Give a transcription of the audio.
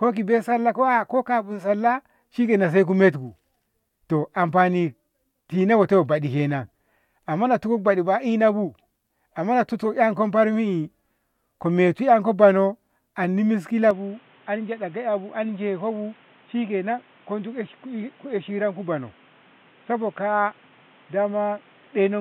koki bai sallah ko kabun sallah shikenan saiko metiko to amfani tina wotoki ɓeɗi kenan amma nako tuko ɓeɗi a inabu amma nako tiko barmi ko metu enko bono andi miskilbu anjeɗeka yabu anjekobu shikenan kodu ku eh ku eh hiranku bono sabo ka'a daman denotko